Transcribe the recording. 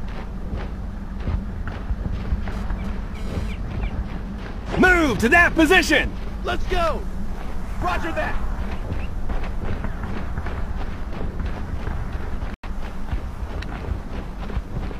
Move to that position! Let's go! Roger that!